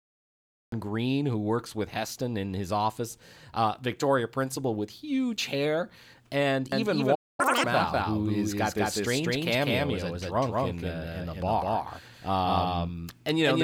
Greene, who works with Heston in his office, uh, Victoria Principal with huge hair and even Walter Matthau, who is got this strange cameo as a drunk in the in the bar. Um, and you know,